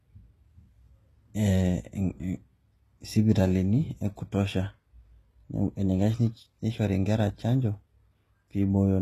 sipitalini e kutosha. enikash nishori nkera chanjo piiboyo